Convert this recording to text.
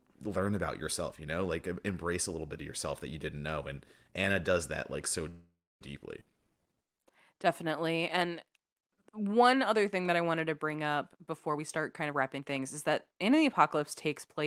learn about yourself you know like embrace a little bit of yourself that you didn't know and anna does that like so deeply definitely and one other thing that i wanted to bring up before we start kind of wrapping things is that anna the apocalypse takes place